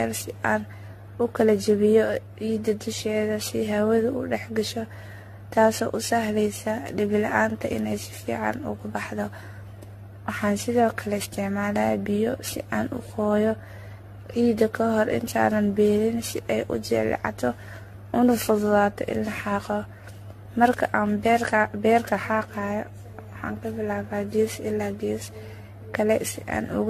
si aan u kala jebiyo ciidda dusheeda si hawadu u dhex gasho, taasoo u sahlaysa dibi laanta inay si fiican ugu baxdo. Waxaan sidoo kale isticmaalaa biyo si aan u qoyeyo ciidda ka hor intaanan beerin si ay u jilcato una fududaato in la xaaqo. Marka aan beerka xaaqayo waxaan ka bilaabaa gees ilaa gees kale si aan uga